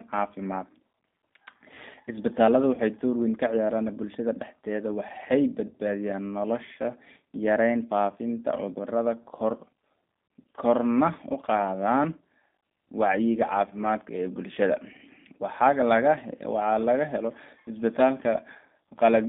caafimaad. Isbitaalladu waxay door weyn ka ciyaaraan bulshada dhexdeeda waxay badbaadiyaan nolosha, yareeyaan faafitaanka cudurrada, korna u qaadaan wacyiga caafimaad ee bulshada. Marka la helo isbitaal